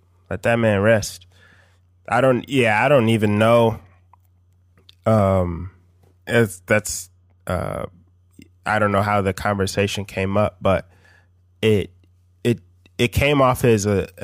Let that man rest. I don't. Yeah, I don't even know um, as that's uh, I don't know how the conversation came up, but it it it came off as a